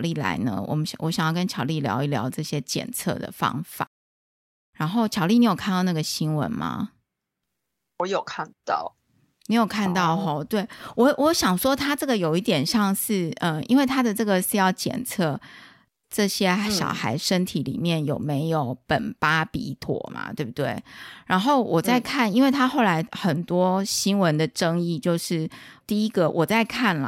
丽来呢，我们我想要跟巧丽聊一聊这些检测的方法。然后巧丽，你有看到那个新闻吗？我有看到，你有看到哦。对我，我想说，它这个有一点像是，嗯，因为它的这个是要检测。这些小孩身体里面有没有苯巴比妥嘛？对不对？然后我在看，因为他后来很多新闻的争议，就是第一个我在看